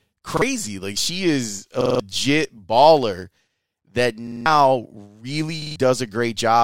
crazy. Like, she is a legit baller that now really does a great job